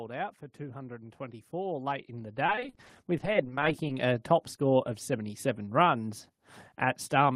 out for 224 late in the day, with Head making a top score of 77 runs. At stumps,